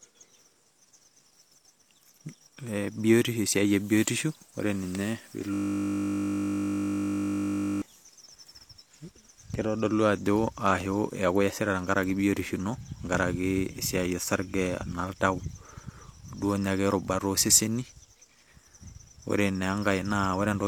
Biotisho esiai ebiotisho, ore ninye kitodolu ajo ashu ewesita tenkaraki biotisho ino, tenkaraki esiai osarge, oltau, duokenye orubat oseseni. Ore naa enkae ore entoki